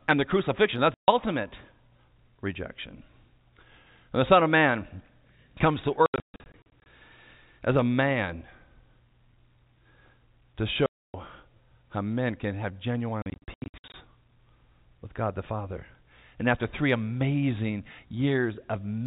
and the crucifixion, that's ultimate rejection. And the Son of Man comes to earth as a man to show how men can have genuinely peace with God the Father. And after three amazing years of